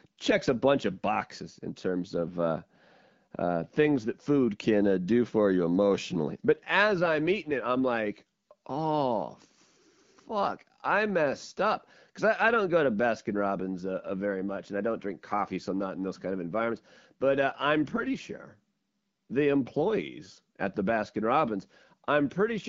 checks a bunch of boxes in terms of uh, uh things that food can uh, do for you emotionally. But as I'm eating it, I'm like, oh, fuck. I messed up because I, I, don't go to Baskin Robbins uh, uh, very much, and I don't drink coffee, so I'm not in those kind of environments. But uh, I'm pretty sure the employees at the Baskin Robbins, I'm pretty